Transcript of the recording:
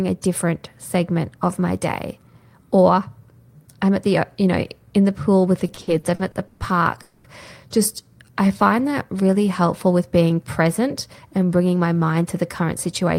a different segment of my day. Or, I'm at the, uh, you know, in the pool with the kids, I'm at the park. Just, I find that really helpful with being present and bringing my mind to the current situation.